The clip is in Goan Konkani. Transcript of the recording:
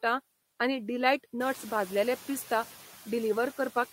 आनी डिलाईट नट्स भाजलेले पिस्ता डिलिव्हर करपाक